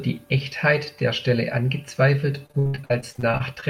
die Echtheit der Stelle angezweifelt und als